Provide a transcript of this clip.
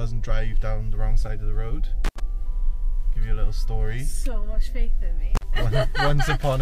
doesn't drive down the wrong side of the road. Give you a little story. So much faith in me. Once upon